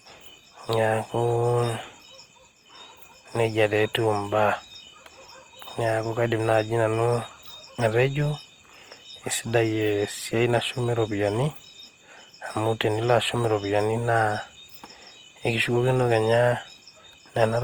neeku nejia taaa wtiu imbaa newku kaidim naaji nanu atejo keisidai esiai nashumi iropiyiani amu ekishukokino nena